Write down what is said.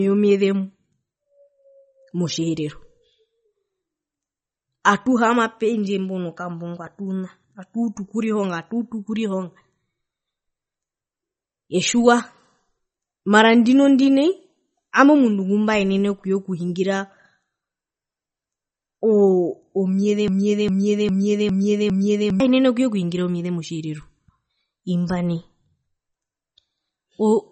yomyeze motjiherero atuhaama pendje mbo nokambo ngo atuna atuutu okurihonga atuutu okurihonga etjiwa mara ndinondi nai ami omundu ngumbaenene okuyekuhingira oo omyeze mbwaenene okuyekuhingira omyeze motjiherero imba nai oo